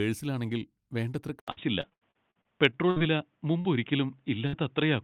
പേഴ്സിലാണെങ്കിൽ വേണ്ടത്ര കാശില്ല, പെട്രോൾ വില മുമ്പൊരിക്കലും ഇല്ലാത്തത്രയാ കൂടിയേ.